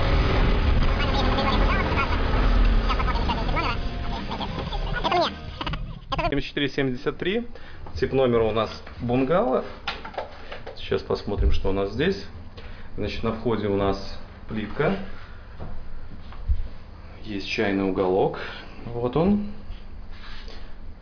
7473. Тип номера у нас бунгало. Сейчас посмотрим, что у нас здесь. Значит, на входе у нас плитка. Есть чайный уголок. Вот он.